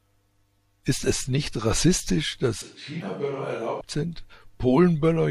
Ist es nicht rassistisch, dass Chinaböller erlaubt sind, Polenböller